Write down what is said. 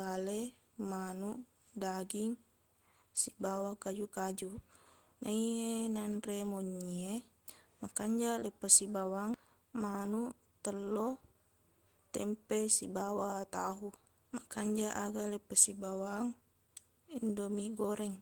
bale manuq daging sibawa kaju-kaju naiye nanre monyi e makanjaq lepasibawang manuq telloq tempe sibawa tahu makanjaq aga lepasibawang indomie goreng